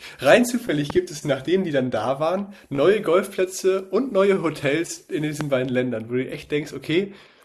rein zufällig gibt es, nachdem die dann da waren, neue Golfplätze und neue Hotels in diesen beiden Ländern, wo du echt denkst, okay,